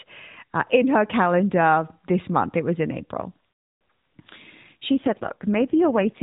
uh, in her calendar this month. It was in April. She said, Look, maybe you're waiting